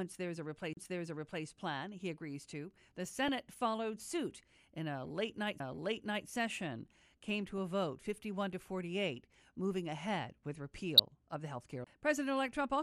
there's a replaced plan, he agrees to. The Senate followed suit in a late night session, came to a vote 51 to 48, moving ahead with repeal of the health care President elect Trump also